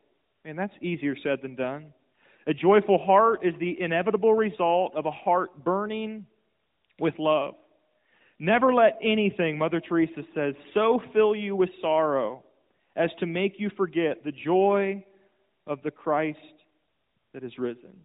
And that's easier said than done. A joyful heart is the inevitable result of a heart burning with love. Never let anything, Mother Teresa says, so fill you with sorrow as to make you forget the joy of the Christ that is risen.